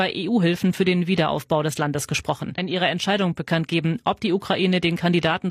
EU-Hilfen für den Wiederaufbau des Landes gesprochen. Leyen ihre Entscheidung bekannt geben, ob die Ukraine den Kandidatenstatus